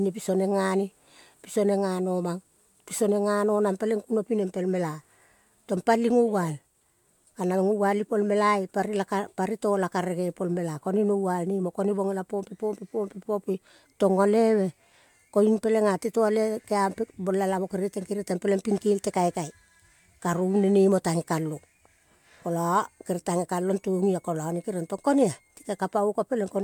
ne piso neng gane piso neng ga nomang piso neng ga nomang peleng kuno pineng pel mela. tong pali goual, ka nang goual ipol mela eh. Pari to la karege ipol mela, ko-ne noual nemo kone bola pope, pope, pope, pope tongo leve koing peleng ah te toleve, kea pe bolala mo kere teng kere teng peleng ping kel te kaikai karovi ne ne mo tage kalong kolo tage kalong togi kolo ne kereng teng konea te ka pai oko peleng kone